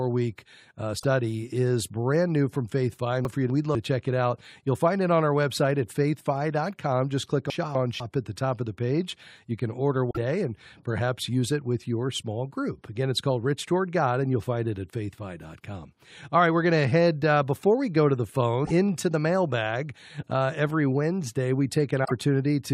week uh, study is brand new from FaithFi, we'd love for you to check it out. You'll find it on our website at faithfi.com. Just click on shop at the top of the page. You can order today and perhaps use it with your small group. Again, it's called Rich Toward God, and you'll find it at faithfi.com. All right, we're going to head, uh, before we go to the phones, into the mailbag. Uh, every Wednesday, we take an opportunity